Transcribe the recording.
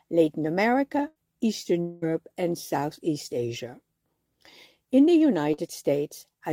Latin America, Eastern Europe, and Southeast Asia. In the United States,